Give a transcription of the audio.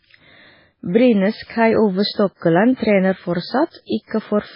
Brynes Kai-Ove Stokkeland trener fortsatt ikke for